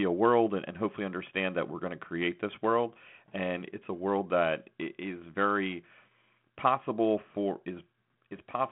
a world and, and hopefully understand that we're going to create this world, and it's a world that is very possible for is is possible